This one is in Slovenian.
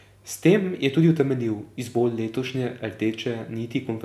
S tem je tudi utemeljil izbor letošnje rdeče niti